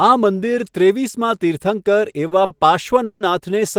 આ મંદિર ત્રેવીસમા તીર્થંકર એવા પાર્શ્વનાથને